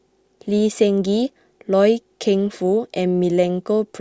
Lee Seng Gee Loy Keng Foo and Milenko